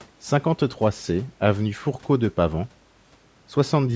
cinquante-trois C avenue Fourcault de Pavant, soixante-dix-huit